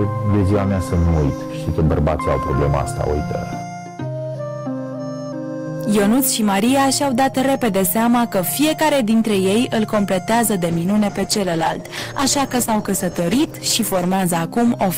de ziua mea să nu uit. Știi că bărbații au problema asta, uită. Ionuț și Maria și-au dat repede seama că fiecare dintre ei îl completează de minune pe celălalt, așa că s-au căsătorit și formează acum o